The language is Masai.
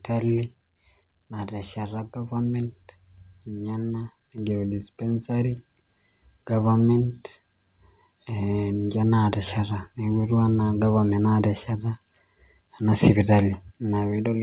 sipitali natesheta government, ninye ena naigiero dispensary government, eeh ninche lootesheta neeku ketiu enaa government naatesheta ena sipitali, neeku inia piidol